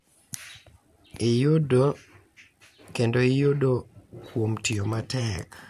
Iyudo kendo iyudo kuom tiyo matek.